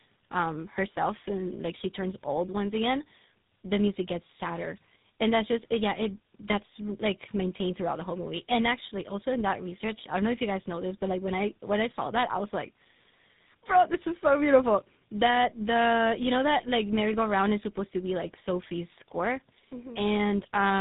um, herself and like she turns old once again, the music gets sadder and that's just yeah it that's like maintained throughout the whole movie and actually also in that research i don't know if you guys know this but like when i when i saw that i was like bro this is so beautiful that the you know that like merry-go-round is supposed to be like sophie's score mm-hmm. and um